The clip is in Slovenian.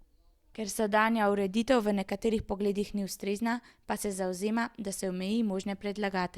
Ker sedanja ureditev v nekaterih pogledih ni ustrezna, pa se zavzema, da se omeji možne predlagatelje.